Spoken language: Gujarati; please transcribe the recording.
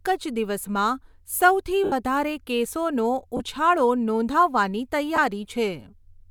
જ દિવસમાં સૌથી વધારે કેસોનો ઊછાળો નોંધાવવાની તૈયારી છે.